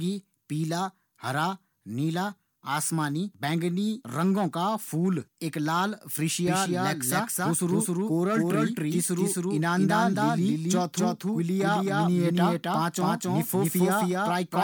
पीला, हरा, नीला, आसमानी, बैंगनी रंगों का फूल एक लाल रंग कू फ्रीसिया लेक्सा, दुसरू कोरल ट्री, तीसरु इनांदा लिली, चौथू विलिया मिनियेटा, पांचवू निफोफिया प्राइकोक्स,